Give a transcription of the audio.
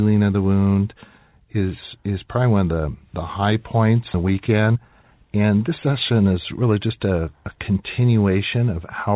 of the wound is is probably one of the, the high points the weekend and this session is really just a, a continuation of how